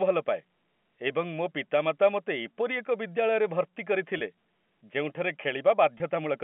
ଭଲ ପାଏ ଏବଂ ମୋ ପିତାମାତା ମୋତେ ଏପରି ଏକ ବିଦ୍ୟାଳୟରେ ଭର୍ତ୍ତି କରିଥିଲେ ଯେଉଁଠାରେ ଖେଳିବା ବାଧ୍ୟତାମୂଳକ